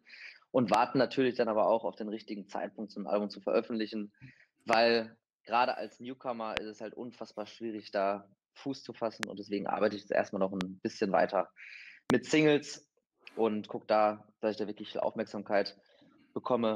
und warten natürlich dann aber auch auf den richtigen Zeitpunkt, so ein Album zu veröffentlichen, weil gerade als Newcomer ist es halt unfassbar schwierig, da Fuß zu fassen und deswegen arbeite ich jetzt erstmal noch ein bisschen weiter mit Singles und gucke da, dass ich da wirklich viel Aufmerksamkeit bekomme.